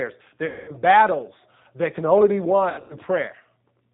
there's battles that can only be won through prayer.